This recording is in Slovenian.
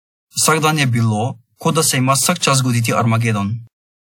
Vsak dan je bilo, kot da se ima vsak čas zgoditi armagedon.